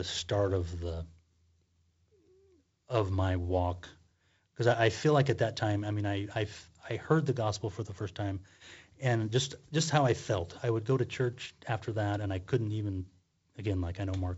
start of the of my walk because I, I, feel like at that time, I mean, I, I I heard the gospel for the first time, and just just how I felt. I would go to church after that, and I couldn't even again, like I know Mark's